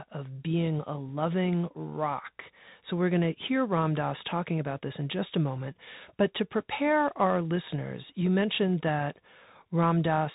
of being a loving rock. So we're going to hear Ram Dass talking about this in just a moment, but to prepare our listeners, you mentioned that Ram Dass